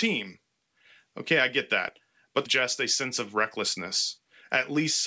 team. Okay, I get that, but suggests a sense of recklessness, at least